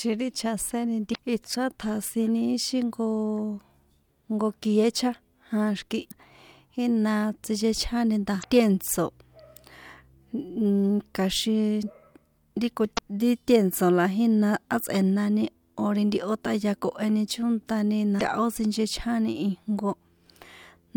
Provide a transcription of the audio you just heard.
ri chjasena ichrán tsjasini ixi jnko jnko kié chajan xi̱kini ina sinchechjáni nda̱jna tèntso̱ nnn kja̱xin ri kotèn ri tèntso̱ la jína á ts´e̱nani o̱ ri ntihó tꞌayakoheni chóntani na táhó sicnhechjáni ijnko